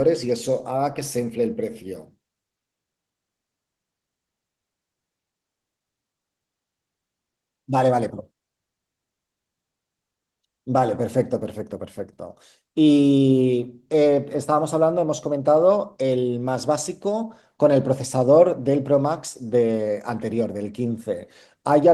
y eso haga que se infle el precio. Vale, vale, per- vale, perfecto, perfecto, perfecto. Y eh, estábamos hablando, hemos comentado el más básico con el procesador del Pro Max de anterior, del quince ¿Hay